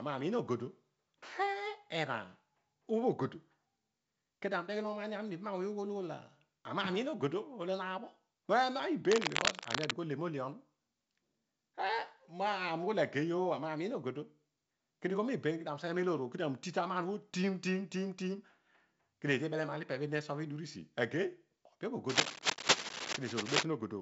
na miin ogodo. oh enaan. obho ogodo. kedio ami udeghe mogho ma ani- ami na wuny ami ughol ami naamiin ogodo. Eedi ghol iben. because aami ezo ole mole onu kedio ami useghe meloor o kami uti taman obho tim! Tim!! Tim!!! Kedio eedi ibele mipe bho eedi nesobho iru isi. agey kedio ezoor ubeton ogodo